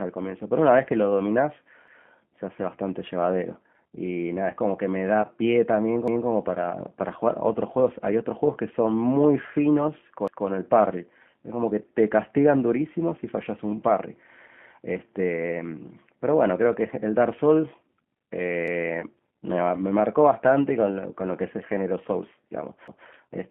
al comienzo. Pero una vez que lo dominás, se hace bastante llevadero. Y nada, es como que me da pie también como para, para jugar otros juegos. Hay otros juegos que son muy finos con el parry. Es como que te castigan durísimo si fallas un parry. Este, pero bueno, creo que el Dark Souls eh, me, ma- me marcó bastante con, lo con lo que es el género Souls, digamos. Este,